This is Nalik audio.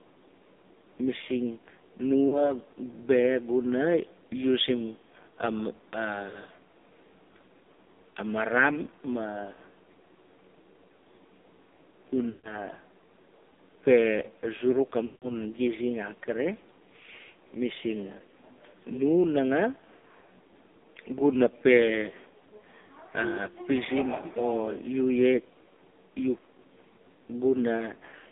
masing nua be guna yusim a maraam ma guna pe zuruk amun gizing ang kare. Masing nu nanga guna pe pizik. o yu yet guna